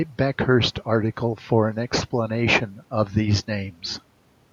Bhekhirst article for an explanation of these names.